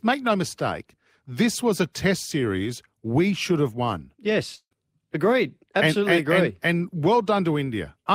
Make no mistake, this was a test series we should have won. Yes, agreed. Absolutely and, and, agree. And, and well done to India.